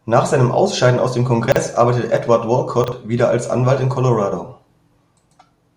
Nach seinem Ausscheiden aus dem Kongress arbeitete Edward Wolcott wieder als Anwalt in Colorado.